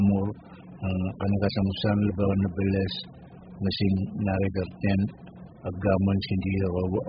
lamur kana gaat a nun saan laba xana balas masing naari ga rataain a gaaman sindia xa wo-